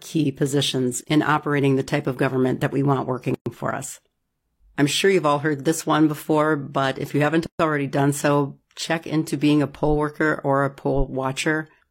key positions in operating the type of government that we want working for us. I'm sure you've all heard this one before, but if you haven't already done so, check into being a poll worker or a poll watcher